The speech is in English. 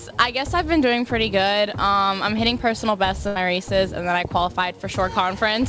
I guess I've been doing pretty good. Um, I'm hitting personal bests in my races, and then I qualified for Shore Conference.